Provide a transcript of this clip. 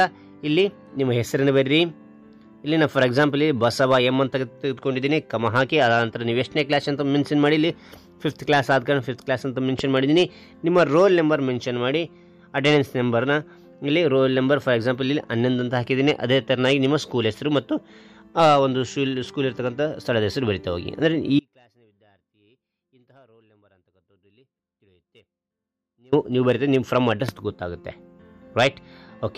ಇಲ್ಲಿ ನಿಮ್ಮ ಹೆಸರನ್ನು ಬರ್ರಿ ಇಲ್ಲಿ ನಾನು ಫಾರ್ ಎಕ್ಸಾಂಪಲ್ ಇಲ್ಲಿ ಬಸವ ಎಮ್ ಅಂತ ತೆಗೆದುಕೊಂಡಿದ್ದೀನಿ ಕಮ ಹಾಕಿ ಅದಾನಂತರ ನೀವು ಎಷ್ಟನೇ ಕ್ಲಾಸ್ ಅಂತ ಮೆನ್ಷನ್ ಮಾಡಿ ಇಲ್ಲಿ ಫಿಫ್ತ್ ಕ್ಲಾಸ್ ಆದ ಕಾರಣ ಫಿಫ್ತ್ ಕ್ಲಾಸ್ ಅಂತ ಮೆನ್ಷನ್ ಮಾಡಿದ್ದೀನಿ ನಿಮ್ಮ ರೋಲ್ ನಂಬರ್ ಮೆನ್ಷನ್ ಮಾಡಿ ಅಟೆಂಡೆನ್ಸ್ ನಂಬರ್ನ ಇಲ್ಲಿ ರೋಲ್ ನಂಬರ್ ಫಾರ್ ಎಕ್ಸಾಂಪಲ್ ಇಲ್ಲಿ ಹನ್ನೊಂದು ಅಂತ ಹಾಕಿದ್ದೀನಿ ಅದೇ ಥರನಾಗಿ ನಿಮ್ಮ ಸ್ಕೂಲ್ ಹೆಸರು ಮತ್ತು ಒಂದು ಶೂಲ್ ಸ್ಕೂಲ್ ಇರ್ತಕ್ಕಂಥ ಸ್ಥಳದ ಹೆಸರು ಬರಿತಾ ಹೋಗಿ ಅಂದರೆ ಈ ನೀವು ನೀವು ಬರೀತಾ ನಿಮ್ಮ ಫ್ರಮ್ ಅಡ್ರೆಸ್ ಗೊತ್ತಾಗುತ್ತೆ ರೈಟ್ ಓಕೆ